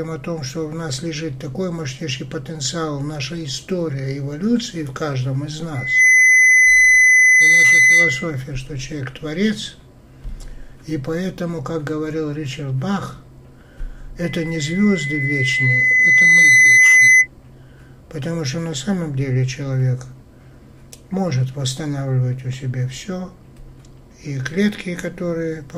о том, что в нас лежит такой мощнейший потенциал, наша история эволюции в каждом из нас – и наша философия, что человек творец, и поэтому, как говорил Ричард Бах, это не звезды вечные, это мы вечные. Потому что на самом деле человек может восстанавливать у себя все, и клетки, которые